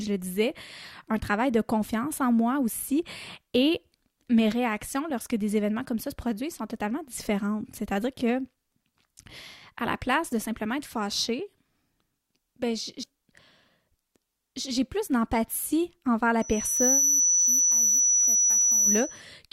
je le disais, un travail de confiance en moi aussi. Et mes réactions lorsque des événements comme ça se produisent sont totalement différentes. C'est-à-dire que, à la place de simplement être fâchée, ben, j'ai plus d'empathie envers la personne qui agite de cette façon-là